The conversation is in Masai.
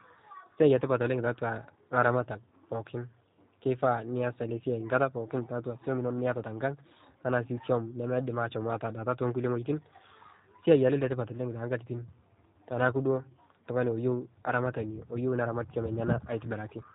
siai etipat oleng' tiatua laramatak pookin. Keifaa nias ele siai nkata pookin tatua suam inono niata tenkang' anaa sii suam nemeidim ashom atadaata tonkulie wuejitin. Siai ele letipat oleng' tonkatitin tenaaku duo oltung'ani oyiou aramatani oyiu ina ramatie openy anaa aitibiraki.